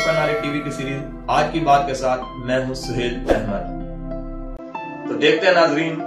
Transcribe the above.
super नाले TV की series आज की बात के साथ मैं हूं सुहेल अहमद तो देखते हैं नाजरीन